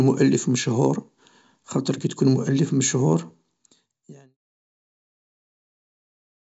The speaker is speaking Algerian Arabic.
مؤلف مشهور خاطر كي تكون مؤلف مشهور يعني عندك إبداع و تساهم